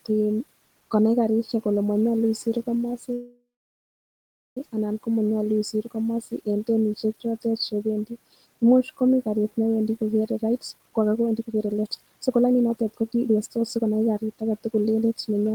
konai karishek kole manyalunisir komasi anan ko manyalu manyalu isir komasi eng' denishechotet che pendi. Imuchi komitei karit ne wendi kokere right ko ake kowendi kokere left. So ko lainenotok ko kii pestos si konai karit age tugul lenit ne